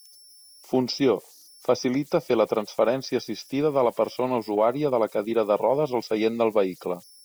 Funció: facilita fer la transferència assistida de la persona usuària de la cadira de rodes al seient del vehicle.